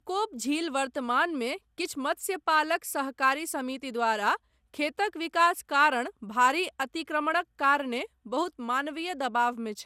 इकोप झील वर्तमानमे किछु मत्स्यपालक सहकारी समिति द्वारा खेतक विकास कारण भारी अतिक्रमणक कारणे बहुत मानवीय दबावमे